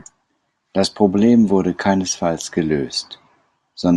Das Problem wurde keinesfalls gelöst, sondern